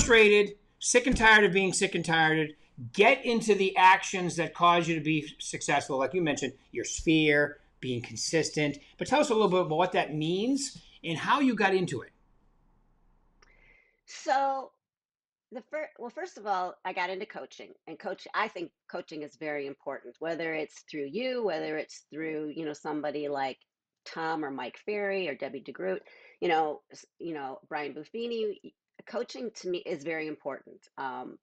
frustrated, sick and tired of being sick and tired, get into the actions that cause you to be successful, like you mentioned, your sphere, being consistent. But tell us a little bit about what that means and how you got into it. So the first, well, first of all, I got into coaching, and coach. I think coaching is very important, whether it's through you, whether it's through you know somebody like Tom or Mike Ferry or Debbie De Grote, you know, you know Brian Buffini. Coaching to me is very important. Um,